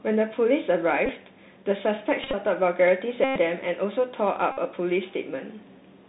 when the police arrived the suspect shouted vulgarities them and also tore up a police statement